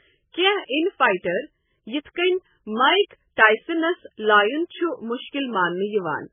کینٛہ اِن فائٹَر، یِتھ کٔنۍ مائیک ٹائسنَس لایُن چھُ مُشکٕل ماننہٕ یِوان۔